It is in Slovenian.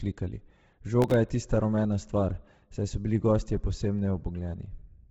vzklikali: "Žoga je tista rumena stvar", saj so bili gostje povsem nebogljeni.